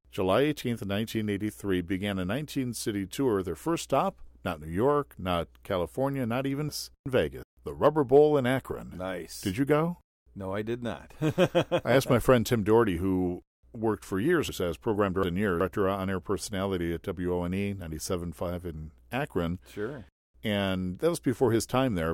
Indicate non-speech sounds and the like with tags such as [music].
July 18th, 1983, began a 19-city tour. Their first stop not New York, not California, not even Vegas. The Rubber Bowl in Akron. Nice. Did you go? No, I did not. [laughs] I asked my friend Tim Doherty, who worked for years and years as program director on air personality at WONE 97.5 in Akron. Sure. And that was before his time there,